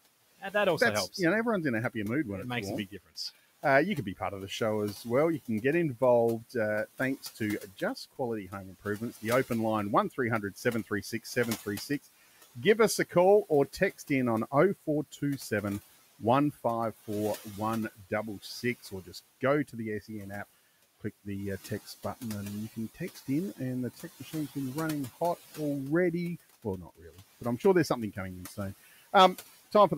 that also That's, helps. You know, everyone's in a happier mood when it makes warm. a big difference. Uh, you can be part of the show as well. You can get involved uh, thanks to Just Quality Home Improvements, the open line 1300 736 736. Give us a call or text in on 0427 154 or just go to the SEN app click the uh, text button and you can text in. And the text machine's been running hot already. Well, not really, but I'm sure there's something coming in soon. Um, time for